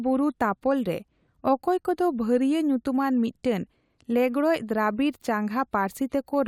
ᱵᱩᱨᱩ ᱛᱟᱯᱚᱞ ᱨᱮ ᱚᱠᱚᱭ ᱠᱚᱫᱚ ᱵᱷᱟᱨᱤᱭᱟᱹ ᱧᱩᱛᱩᱢᱟᱱ ᱢᱤᱫᱴᱟᱝ ᱞᱮᱸᱜᱽᱲᱚᱡ ᱫᱨᱟᱵᱤᱲ ᱪᱟᱸᱜᱟ ᱯᱟᱹᱨᱥᱤ ᱛᱮᱠᱚ